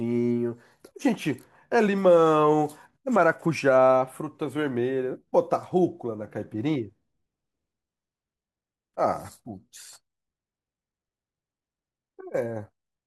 docinho. Então, gente, é limão, é maracujá, frutas vermelhas. Botar rúcula na caipirinha? Ah, putz. É,